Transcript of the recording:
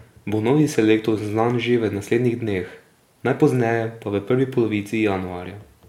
bo novi selektor znan že v naslednjih dneh, najpozneje pa v prvi polovici januarja.